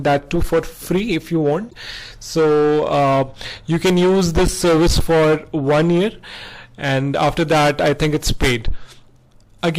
that too for free if you want so uh, you can use this service for one year and after that i think it's paid again